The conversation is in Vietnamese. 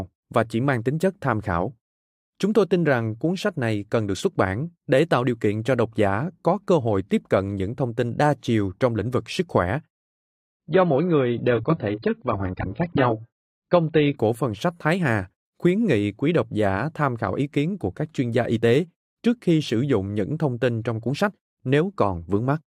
và chỉ mang tính chất tham khảo chúng tôi tin rằng cuốn sách này cần được xuất bản để tạo điều kiện cho độc giả có cơ hội tiếp cận những thông tin đa chiều trong lĩnh vực sức khỏe do mỗi người đều có thể chất và hoàn cảnh khác nhau công ty cổ phần sách thái hà khuyến nghị quý độc giả tham khảo ý kiến của các chuyên gia y tế trước khi sử dụng những thông tin trong cuốn sách nếu còn vướng mắt.